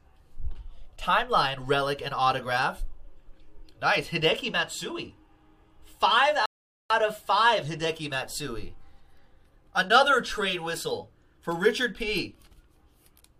timeline relic and autograph. Nice. Hideki Matsui. Five out of five Hideki Matsui. Another trade whistle for Richard P.